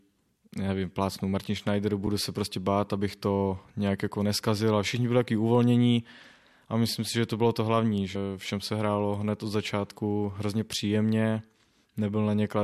já nevím, plácnu Martin Schneider, budu se prostě bát, abych to nějak jako neskazil a všichni byli taky uvolnění a myslím si, že to bylo to hlavní, že všem se hrálo hned od začátku hrozně příjemně, nebyl na ně kladený